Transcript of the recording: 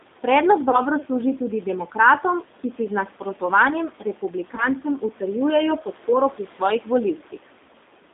Predlog dobro služi tudi demokratom, ki si z nasprotovanjem republikancem utrjujejo podporo pri svojih volivcih.